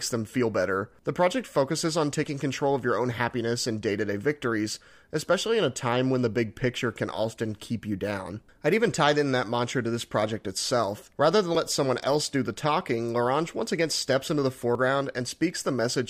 them feel better. The project focuses on taking control of your own happiness and day to day victories, especially in a time when the big picture can often keep you down. I'd even tie in that mantra to this project itself. Rather than let someone else do the talking, L'Orange once again steps into the foreground and speaks the message